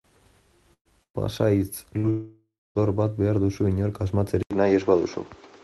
Pasahitz luze gotor bat behar duzu inork asmatzerik nahi ez baduzu.